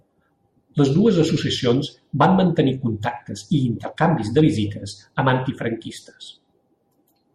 Les dues associacions van mantenir contactes i intercanvis de visites amb antifranquistes.